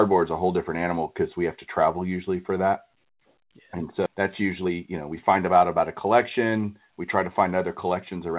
cardboard is a whole different animal because we have to travel usually for that. Yeah. And so that's usually, you know, we find about about a collection. We try to find other collections